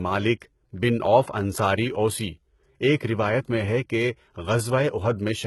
مالک بن عوف انصاری اوسی، ایک روایت میں ہے کہ غزوۂ اُحد میں